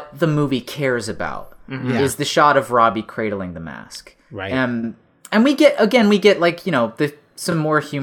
the movie cares about mm-hmm. yeah. is the shot of Robbie cradling the mask. Right. And and we get again we get like, you know, the some more